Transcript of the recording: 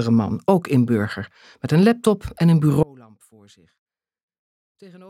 man, ook in burger, met een laptop en een bureaulamp Tegenover